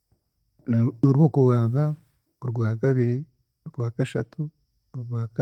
Orwokubanza, Orwakabiri, Orwakashatu, Orwakana,